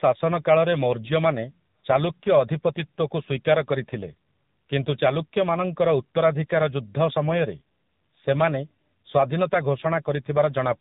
ଶାସନ କାଳରେ ମୌର୍ଯ୍ୟମାନେ ଚାଲୁକ୍ୟ ଅଧିପତିତ୍ୱକୁ ସ୍ୱୀକାର କରିଥିଲେ, କିନ୍ତୁ ଚାଲୁକ୍ୟମାନଙ୍କର ଉତ୍ତରାଧିକାର ଯୁଦ୍ଧ ସମୟରେ ସେମାନେ ସ୍ୱାଧୀନତା ଘୋଷଣା କରିଥିବାର ଜଣାପଡ଼େ